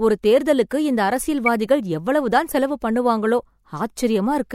ஒரு தேர்தலுக்கு இந்த அரசியல்வாதிகள் எவ்வளவு தான் செலவு பண்ணுவாங்களோ ஆச்சிரியமா இருக்கு